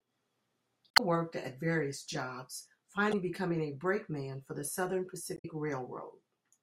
worked at various jobs, finally becoming a brakeman for the Southern Pacific Railroad.